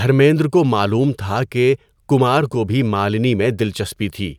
دھرمیندر کو معلوم تھا کہ کمار کو بھی مالنی میں دلچسپی تھی۔